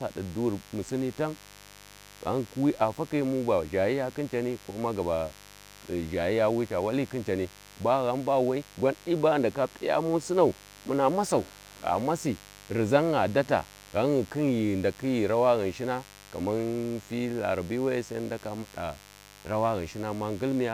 di duri musini tam ghan wi a faki muba zhayiya Khin cani gu maba zha wi ca wali Khin cani ghan ga bawai diba ghi ndaka piya mu Sinau muna masau gha masi riʒa a data ghan ghikhi ghighu ndakhi ghi rawa Ghinshina kaman fi Larabi We Sai mu ndaka mada rawa Ghinish ghikhin